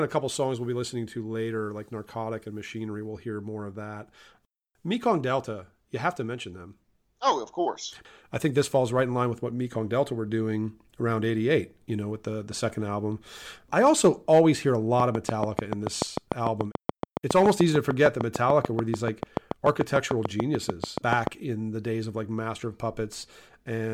on a couple songs we'll be listening to later, like Narcotic and Machinery, we'll hear more of that. Mekong Delta, you have to mention them. Oh, of course. I think this falls right in line with what Mekong Delta were doing around 88, you know, with the, the second album. I also always hear a lot of Metallica in this album it's almost easy to forget that Metallica were these like architectural geniuses back in the days of like Master of Puppets and